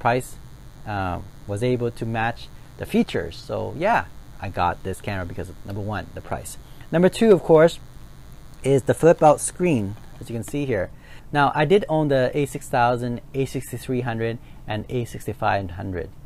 price uh, was able to match the features so yeah I got this camera because number one the price number two of course is the flip out screen as you can see here now I did own the A6000, A6300 and A6500.